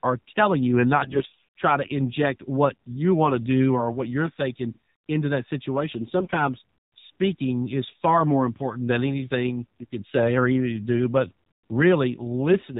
are telling you and not just try to inject what you want to do or what you're thinking into that situation. Sometimes speaking is far more important than anything you could say or even do, but really listening